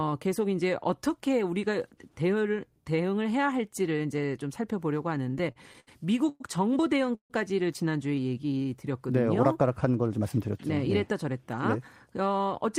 계속 이제 어떻게 우리가 대응을 대응을 해야 할지를 이제 좀 살펴보려고 하는데 미국 정부 대응까지를 지난주에 얘기 드렸거든요. 네, 오락가락한 걸 좀 말씀드렸죠. 네, 네, 이랬다 저랬다. 네. 어,